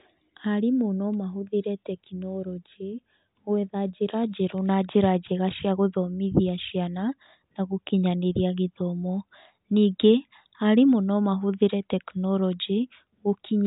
Arimũ no mahũthĩre tekinoronjĩ, gwetha njĩra njerũ na njĩra njega cia gũthomithia ciana, na gũkinyanĩria gĩthomo. Ningĩ, arimũ no mahũthĩre tekinoronjĩ, gũkinyĩria